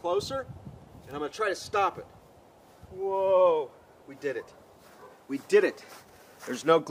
closer. And I'm going to try to stop it. Whoa. We did it. We did it. There's no